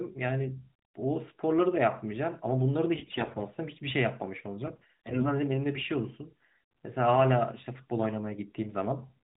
Yani o sporları da yapmayacağım ama bunları da hiç yapmazsam hiçbir şey yapmamış olacağım. En azından dedim elimde bir şey olsun. Mesela hala işte futbol oynamaya gittiğim zaman